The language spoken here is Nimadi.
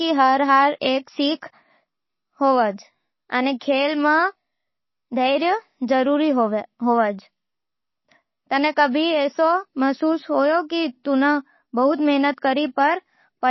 कि हर हार एक सीख होवे अने खेल में धैर्य जरूरी होवे। तने कभी एेसो महसूस होयो कि तुंय बहुत मेहनत कर, पर